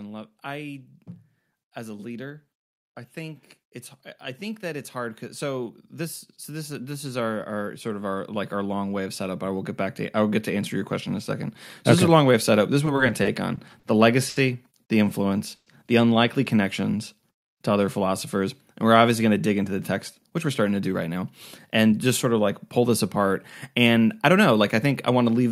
than loved. I, as a leader, I think it's I think that it's hard cause, so this so this this is our our sort of our like our long way of setup. I will get back to I will get to answer your question in a second. So okay. this is a long way of setup. This is what we're going to take on the legacy, the influence, the unlikely connections to other philosophers, and we're obviously going to dig into the text, which we're starting to do right now, and just sort of like pull this apart. And I don't know, like I think I want to leave